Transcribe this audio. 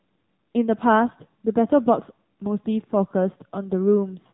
in the past the Battle Box mostly focused on the rooms